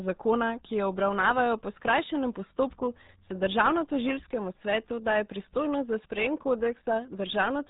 zakona, ki jo obravnavajo po skrajšanem postopku, se državnotožilskemu svetu daje pristojnost za sprejem kodeksa